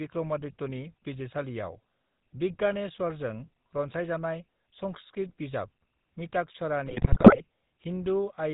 विक्रमादित्यनि बिजिरसालियाव विज्ञानेश्वरजों रनसायजानाय संस्कृत बिजाब मिताक्षरानि थाखाय हिन्दु